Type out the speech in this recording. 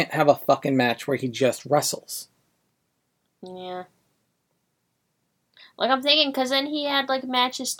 have a fucking match where he just wrestles. Yeah. Like I'm thinking, because then he had like matches